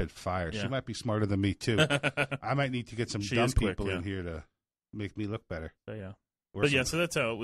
fire. Yeah. She might be smarter than me too. I might need to get some she dumb quick, people yeah. in here to make me look better. So yeah. Or but something. yeah, so that's how